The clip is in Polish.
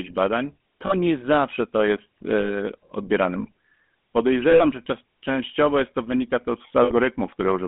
badań, to nie zawsze to jest e, odbieranym. Podejrzewam, że czas, częściowo jest to wynika to z algorytmów, które